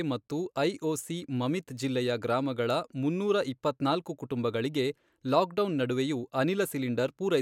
ಮತ್ತು ಐಓಸಿ ಮಮಿತ್ ಜಿಲ್ಲೆಯ ಗ್ರಾಮಗಳ ಮುನ್ನೂರ ಇಪ್ಪತ್ನಾಲ್ಕು ಕುಟುಂಬಗಳಿಗೆ ಲಾಕ್ ಡೌನ್ ನಡುವೆಯೂ ಅನಿಲ ಸಿಲಿಂಡರ್